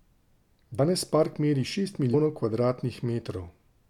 Danes park meri šest milijonov kvadratnih metrov.